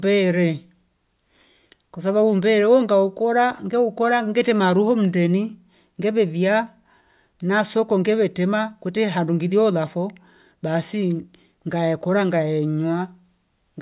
umbere kwasababu mbe wuo ngaukora mgeukora ngete maru huo mndeni ngeve via na soko ngeve tema kwete harungi dio lafo basi ngaekora ngahenywa